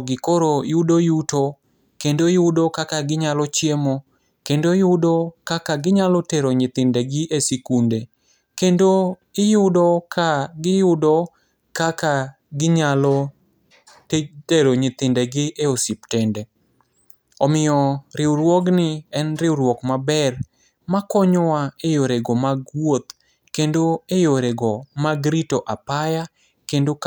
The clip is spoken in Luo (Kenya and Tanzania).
jogi koro yudo yuto kendo yudo kaka ginyalo chiemo kendo yudo kaka ginyalo tero nyithinde e sikunde. Kendo giyudo kaka ginyalo tero nyithindegi e osiptende. Omiyo riwruogni en riwruok maber makonyowa eyorego mag wuoth kendo eyorego mag rito apaya kendo